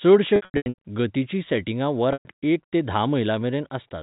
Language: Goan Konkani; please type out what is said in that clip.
चडशे कडेन, गतिचीं सॅटिंगां वराक एक ते धा मैलांमेरेन आसतात.